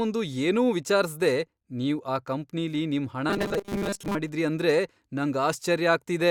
ಏನೂ ವಿಚಾರ್ಸ್ದೇ ನೀವ್ ಆ ಕಂಪ್ನಿಲಿ ನಿಮ್ ಹಣನೆಲ್ಲ ಇನ್ವೆಸ್ಟ್ ಮಾಡಿದ್ರಿ ಅಂದ್ರೆ ನಂಗ್ ಆಶ್ಚರ್ಯ ಆಗ್ತಿದೆ.